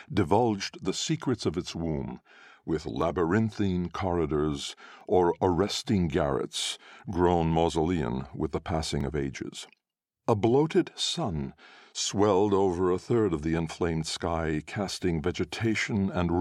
divulged the secrets of its womb, with labyrinthine corridors or arresting garrets grown mausolean with the passing of ages. A bloated sun swelled over a third of the inflamed sky, casting vegetation and